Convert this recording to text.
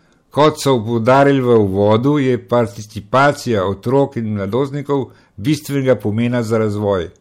Kot so poudarili v uvodu, je participacija otrok in mladostnikov bistvenega pomena za razvoj